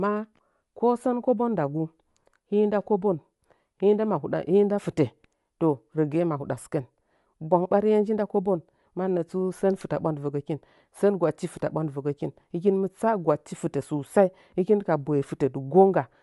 ko sən kobon ndagu hii nda kobon, hii nda mahuɗa hii nda fɨtə toh rəgɨye mahiɗa sɨkən ɓwang ɓariye nji nda kobon mannətsu sən fɨtə a ɓwandɨvəgəkin sən gwadchi htə a ɓwandɨvəgəkin hɨ kin mɨ tsa’a gwadehi fɨtə susai hɨkin ka boye fɨtə dɨ gongga